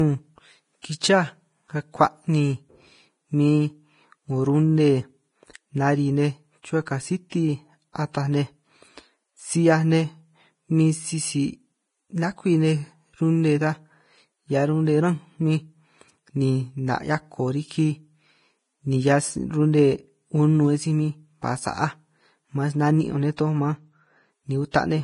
kichaj kakuanin min 'ngo rune nari nej chuhua kasiti ataj nej, si 'hiaj nej min sisi nakwi nej rune taj hia rune ránj min ni 'na' hiako riki, ni hia rune unun sij min ba sa'a man na'nin' toj man ni uta' nej